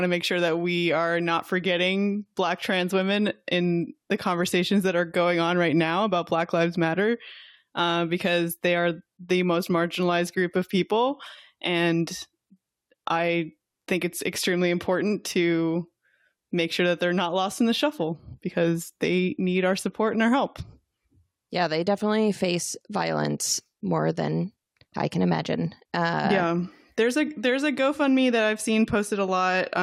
to make sure that we are not forgetting black trans women in the conversations that are going on right now about Black Lives Matter. Uh, because they are the most marginalized group of people. And I think it's extremely important to make sure that they're not lost in the shuffle because they need our support and our help. Yeah, they definitely face violence more than I can imagine. Uh, yeah, there's a there's a GoFundMe that I've seen posted a lot